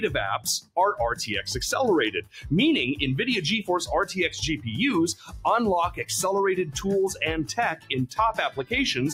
apps are RTX accelerated, meaning NVIDIA GeForce RTX GPUs unlock accelerated tools and tech in top applications